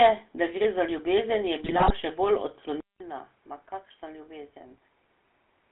da gre za ljubezen, je bila še bolj odklonilna: "Ma, kakšna ljubezen!